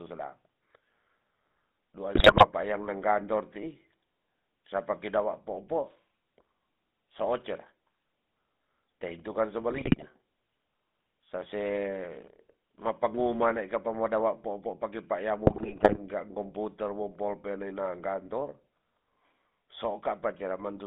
sedap duan se bapa yang nang kantor tii sa pake dawa popo soocer teitu kan sebaliknya sase mapangu mane kapa mo dawa popo page payamu mengingka ngingka komputer wo polpen nenang kantor sokat pacereman tu